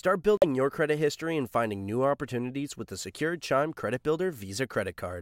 Start building your credit history and finding new opportunities with the secured Chime Credit Builder Visa Credit Card.